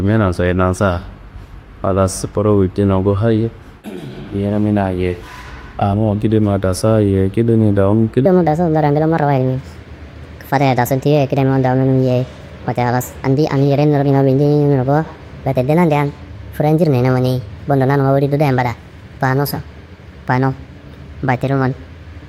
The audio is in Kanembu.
ñamena soyi nansa, halas wuro gulcei nangu: « Ayi ni rimina yeyi awonumma kidanumma dasa yeyi.» Kidaniya dawuno, kidanumma dasuwa ngla marawayid, fadaya dasu tuyoye kidanumma dawunona yeyi. Wote halas andiyi aa ngede niro kina guljineina bo, wote dunandean furanjirneina manei. Bundo nanumma woli dulian mbada panoso pano, bateringun,